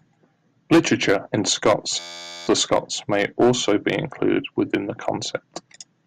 Literature in Scots Scots may also be included within the concept.